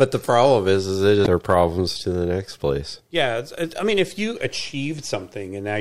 But the problem is, is they just their problems to the next place. Yeah, I mean, if you achieved something and now